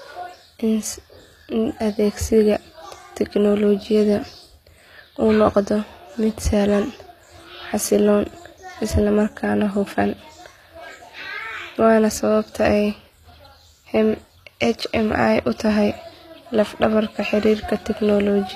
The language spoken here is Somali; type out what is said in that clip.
in adeegsiga tignoolajiyada uu noqdo mid sahlan xasiloon islamarkaana hufan waana sababta ay hmi u tahay laf dhabarta xiriirka tiknoolajiyada